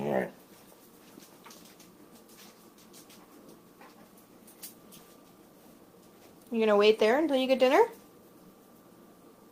You're going to wait there until you get dinner?